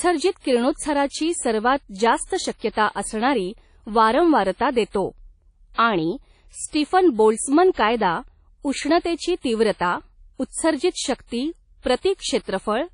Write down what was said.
उत्सर्जित किरणोत्साराची सर्वात जास्त शक्यता असणारी वारंवारता देतो, आणि स्टीफन बोल्ट्झमन कायदा उष्णतेची तीव्रता उत्सर्जित शक्ती प्रति क्षेत्रफळ